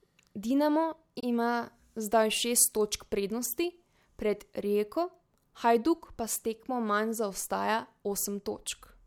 Dinamo ima zdaj šest točk prednosti pred Rijeko, Hajduk pa s tekmo manj zaostaja osem točk.